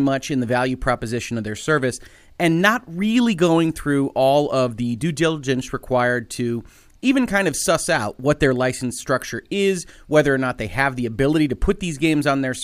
much in the value proposition of their service and not really going through all of the due diligence required to even kind of suss out what their license structure is, whether or not they have the ability to put these games on their